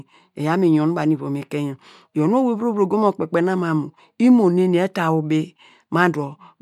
iyaw mi yun baw nu i on owei ogo mo kpekpena mam mu imo- neni eta ubi ma dor